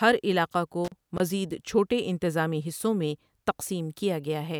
ہر علاقہ کو مزید چھوٹے انتظامی حصوں میں تقسیم کیا گیا ہے